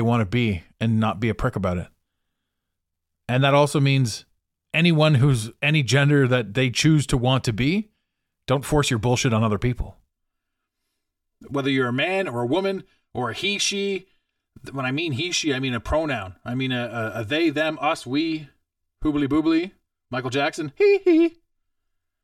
want to be and not be a prick about it. And that also means anyone who's any gender that they choose to want to be, don't force your bullshit on other people. Whether you're a man or a woman or a he, she, when I mean he, she, I mean a pronoun. I mean a, a, a they, them, us, we, hoobly boobly, Michael Jackson, he, he.